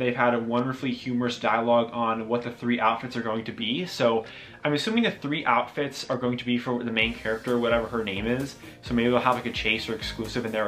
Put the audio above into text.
they've had a wonderfully humorous dialogue on what the three outfits are going to be. So I'm assuming the three outfits are going to be for the main character, whatever her name is. So maybe they'll have like a chase or exclusive in there